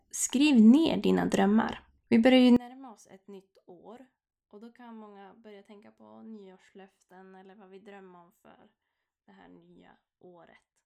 skriv ner dina drömmar. Vi börjar ju närma oss ett nytt år och då kan många börja tänka på nyårslöften eller vad vi drömmer om för det här nya året.